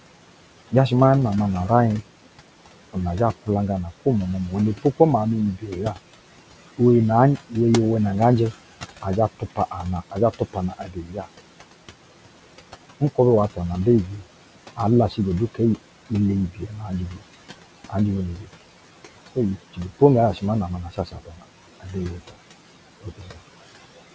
N zha shɛ ma nama nu uraiƞ na zhɛ kwulangana kwo umwamwa mu o. Iwɛnɛ po kwo miauƞ mi mi beyi ga iwɛ iyi nɛ aa, iwɛ iyi iwɛ nɛ nga njɛ ɛ zhɛ tupa ana, ɛ zhɛ tupana aƞ beyi ga. Nkwubɛ iwɛ atwa na anda iyi biye na anjɛ beyi an njɛ wenebe. So, iyi, ecilo po nga zha shɛ ma naman a-asha shɛ na a nda iyi iwɛ ta. Okwu sa.